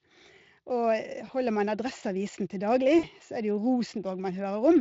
Og holder man Adresseavisen til daglig, så er det jo Rosenborg man hører om.